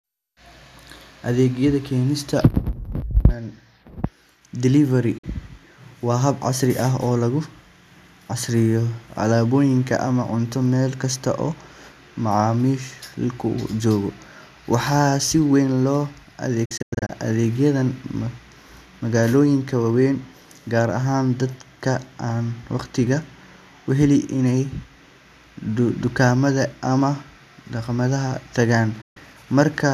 Adeegga keenista, oo loo yaqaan delivery, waa hab casri ah oo lagu gaarsiiyo alaabooyin ama cunto meel kasta oo macaamilku joogo. Waxaa si weyn loo adeegsadaa adeeggan magaalooyinka waaweyn, gaar ahaan dadka aan waqtiga u helin inay dukaamada ama makhaayadaha tagaan. Marka